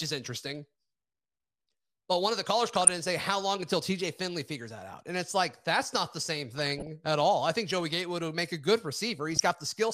is interesting. But one of the callers called in and say, how long until TJ Finley figures that out? And it's like, that's not the same thing at all. I think Joey Gatewood would make a good receiver. He's got the skill